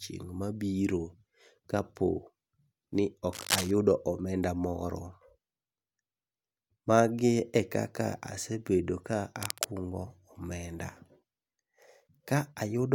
odiochieng' mabiro kapo ni ok ayudo omenda moro. Magi e kaka asebedo kakungo omenda. Ka ayudo